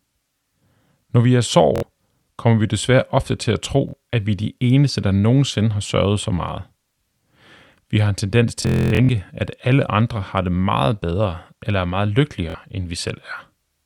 Når vi er sorg, kommer vi desværre ofte til at tro, at vi er de eneste, der nogensinde har sørget så meget. Vi har en tendens til at tænke, at alle andre har det meget bedre eller er meget lykkeligere, end vi selv er.